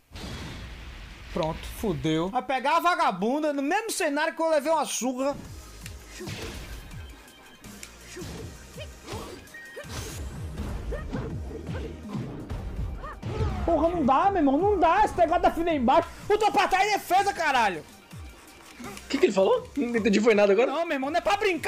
Pronto, fudeu. Vai pegar a vagabunda no mesmo cenário que eu levei uma surra. Porra, não dá, meu irmão. Não dá esse negócio da fila embaixo. O teu pra trás é defesa, caralho. O que, que ele falou? Não entendi foi nada agora. Não, meu irmão, não é pra brincar